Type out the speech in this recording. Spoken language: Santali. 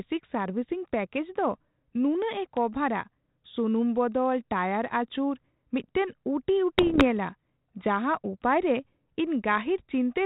ᱵᱮᱥᱤᱠ ᱥᱟᱨᱵᱷᱤᱥᱤᱝ ᱯᱮᱠᱮᱡᱽ ᱫᱚ ᱱᱩᱱᱟᱹᱜᱼᱮ ᱠᱚᱵᱷᱟᱨᱟᱼᱥᱩᱱᱩᱢ ᱵᱚᱫᱚᱞ, ᱴᱟᱭᱟᱨ ᱟᱹᱪᱩᱨ, ᱢᱤᱫᱴᱟᱝ ᱩᱴᱤ ᱩᱴᱤᱭ ᱧᱮᱞᱟ ᱾ ᱡᱟᱦᱟ ᱩᱯᱟᱹᱭ ᱨᱮ ᱤᱧ ᱜᱟᱹᱦᱤᱨ ᱪᱤᱱᱛᱟᱹ